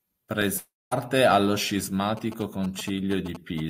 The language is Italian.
Prese parte allo scismatico Concilio di Pisa.